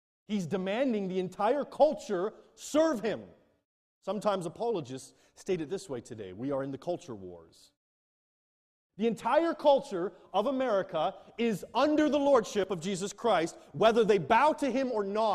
He's demanding the entire culture serve him. Sometimes apologists state it this way today we are in the culture wars. The entire culture of America is under the lordship of Jesus Christ, whether they bow to him or not.